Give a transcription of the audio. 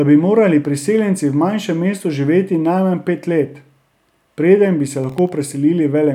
bi morali priseljenci v manjšem mestu živeti najmanj pet let, preden bi se lahko preselili v